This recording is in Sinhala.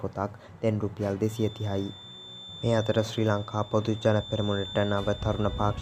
චිත්‍රපොතක් දැන් රුපියල් දෙසිය තිහයි. මේ අතර ශ්‍රී ලංකා පොදුජන පෙරමුණට නව තරුණ